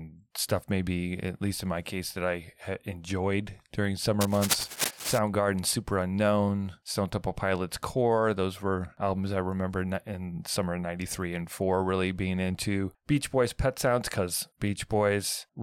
stuff, maybe, at least in my case, that I ha- enjoyed during summer months. Soundgarden, Superunknown, Stone Temple Pilots, Core, those were albums I remember in summer 93 and 4 really being into. Beach Boys, Pet Sounds, because Beach Boys,